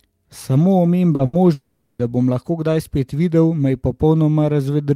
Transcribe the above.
Samo omemba možnosti, da bom lahko kdaj spet videl, me je popolnoma razvedrila.